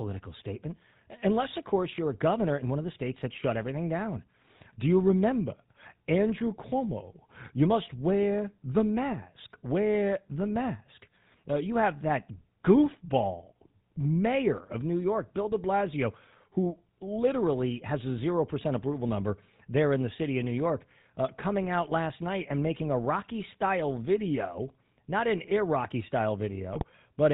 political statement, unless, of course, you're a governor in one of the states that shut everything down." Do you remember Andrew Cuomo? You must wear the mask. Wear the mask. Uh, you have that goofball mayor of New York, Bill de Blasio, who literally has a 0% approval number there in the city of New York, uh, coming out last night and making a Rocky style video, not an Iraqi style video, but